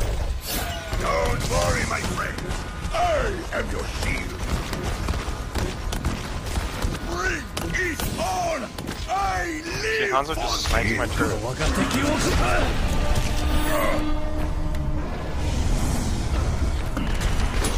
Don't worry, my friends. I am your shield. Bring it on! I live! See, Hanzo just snipes my turret.